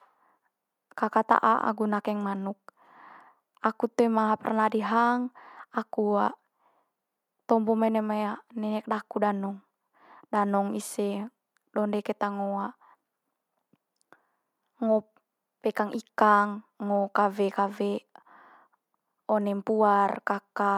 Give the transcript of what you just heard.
kaka ta'a agu nakeng manuk. Aku toe manga perna di hang, aku tombo mai one mai nenek daku danong, danong ise donde keta ngo pekang ikang, ngo kawe kawe one puar kaka,